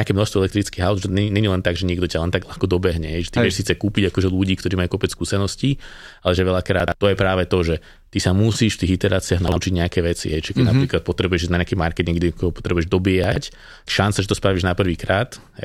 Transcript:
množstvo elektrických aut, že není, len tak, že niekto ťa len tak ľahko dobehne. Že ty vieš síce kúpiť akože ľudí, ktorí majú kopec skúseností, ale že veľakrát to je práve to, že ty sa musíš v tých iteráciách naučiť nejaké veci. Hej. Čiže keď mm-hmm. napríklad potrebuješ na nejaký marketing, kde potrebuješ dobiehať, šanca, že to spravíš na prvý krát,